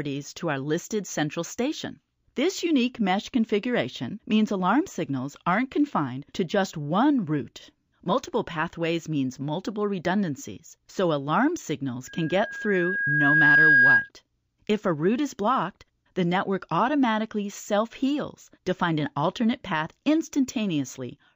properties to our listed central station. This unique mesh configuration means alarm signals aren't confined to just one route Multiple pathways means multiple redundancies, so alarm signals can get through no matter what. If a route is blocked, the network automatically self heals to find an alternate path instantaneously